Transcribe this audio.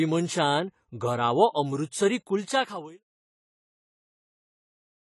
मनशान घरावो अमृतसरी कुल्चा खावयलो आनी हांसो फुल्लो म्हाज्या तोंडार.